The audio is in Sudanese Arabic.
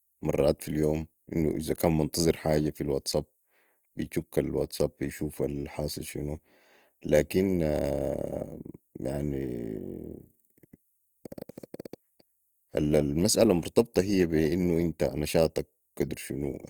مرات في اليوم انو اذا كان منتظر حاجه في الواتس اب يجك الواتسب يشوف الحاصل شنو. لكن يعني المساله مرتبطة هي بي انو أنت نشاطك قدر شنو